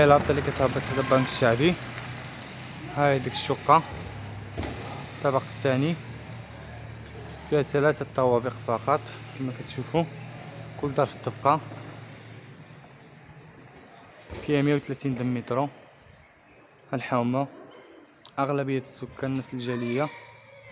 الهبطة اللي كتهبط حدا البنك الشعبي هاي ديك الشقة الطابق الثاني فيها ثلاثة طوابق فقط كما كتشوفوا كل دار الطبقة فيها مية وثلاثين دميترو الحومة أغلبية السكان الناس الجالية